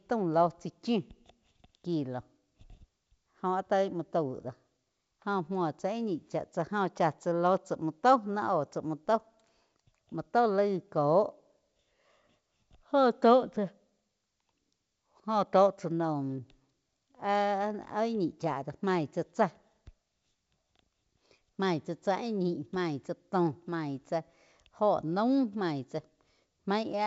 taum ló tsi chiu kilo. Joh áh toi múo tau do jo múo tsá ihh ñi cha tsa jo chá tsá ló tsá muo to ni óh tsá múo to múo to laig cóh jóh tó tsá jóh tóh tsá naum ah-ah íh ñi chá to main tsa tsáh, main tsá tsáah ih ñih main tsá tó main tsá óho naum main tsáh main